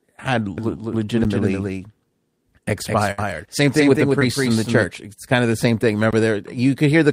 had le- legitimately expired. Same thing with the priests in the church. It's kind of the same thing. Remember, there you could hear the